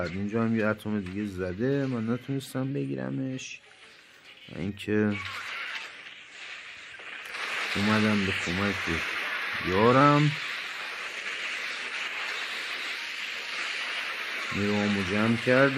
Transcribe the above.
اینجا هم یه اتم دیگه زده من نتونستم بگیرمش اینکه اومدم به کمک یارم نیروامو جمع کردم